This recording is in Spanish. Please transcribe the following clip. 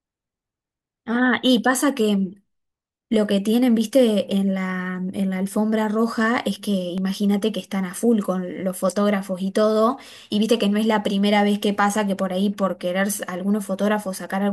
Ah, y pasa que lo que tienen, viste, en la, en la alfombra roja es que imagínate que están a full con los fotógrafos y todo, y viste que no es la primera vez que pasa que por ahí por querer s- algunos fotógrafos sacar